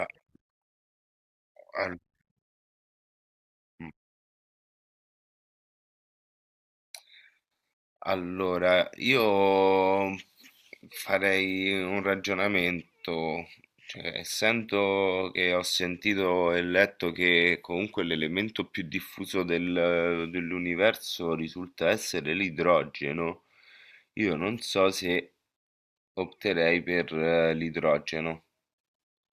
al- Allora, io farei un ragionamento, cioè, essendo che ho sentito e letto che comunque l'elemento più diffuso del- dell'universo risulta essere l'idrogeno, io non so se opterei per eh, l'idrogeno.